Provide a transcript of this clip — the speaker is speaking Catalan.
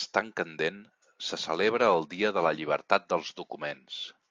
tan candent, se celebra el Dia de la Llibertat dels Documents.